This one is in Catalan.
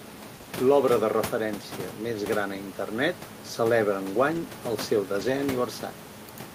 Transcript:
L'obra de referència més gran a Internet celebra enguany el seu desè aniversari.